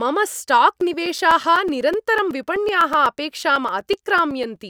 मम स्टाक् निवेशाः निरन्तरं विपण्याः अपेक्षाम् अतिक्राम्यन्ति।